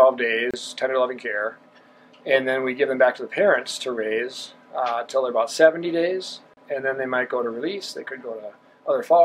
12 days, 10 to 11 care. And then we give them back to the parents to raise uh, until they're about 70 days. And then they might go to release. They could go to other